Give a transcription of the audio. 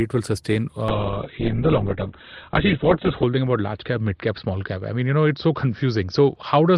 rate will sustain uh, in the longer term. Aashish, what's this whole thing about large cap, mid cap, small cap? I mean, you know, it's so confusing. So how does